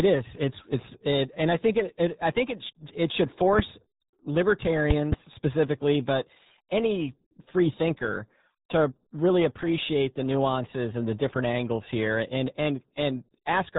is. It's it's it, and I think it, it I think it it should force libertarians specifically, but any free thinker to really appreciate the nuances and the different angles here, and and and ask